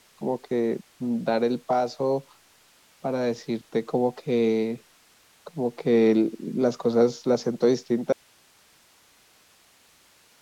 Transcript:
como que dar el paso para decirte como que, como que l- las cosas las siento distintas